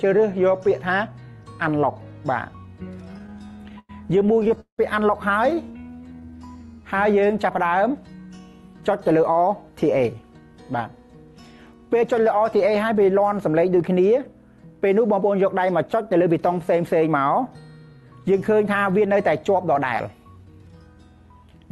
ជ្រើសយកពាក្យថា unlock បាទយើងមូលយកពាក្យ unlock ហើយហើយយើងចាប់ផ្ដើមចុចទៅលើ OTA បាទពេលចុចលើ OTA ហើយវាលន់សម្លេងដូចគ្នាពេលនោះបងប្អូនយកដៃមកចុចទៅលើបេតុងផ្សេងផ្សេងមកយើងឃើញថាវានៅតែជាប់ដដែល